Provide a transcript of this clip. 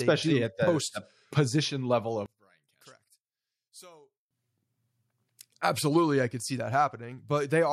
they especially at the, post the position level of Brian Cashman. Correct. So absolutely I could see that happening, but they